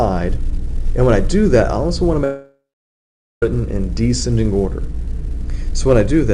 side. And when I do that, I also want to make written in descending order. So when I do that,